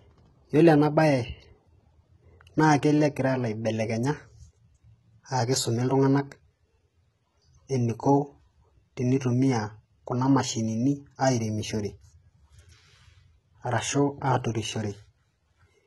Yiolo ena baye naa kelo egira alo aibelekenya, akisumi iltung'ana eniko tenitumia kuna mashinini airemishore arashu aturushore